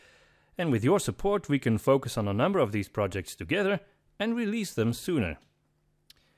and with your support, we can focus on a number of these projects together and release them sooner.